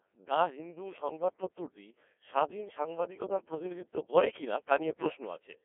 The Hindu সংবাদপত্রটি স্বাধীন সাংবাদিকতার প্রতিনিধিত্ব করে কি না, তা নিয়ে প্রশ্ন আছে।